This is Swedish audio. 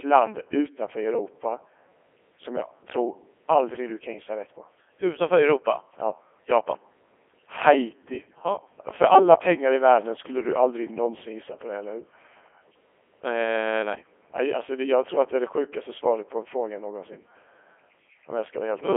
land utanför Europa som jag tror aldrig du kan gissa rätt på. Utanför Europa? Ja. Japan? Haiti. Aha. För alla pengar i världen skulle du aldrig någonsin gissa på det, eller hur? Eh, nej. alltså, jag tror att det är det sjukaste svaret på en fråga någonsin. Om jag ska vara helt ärlig.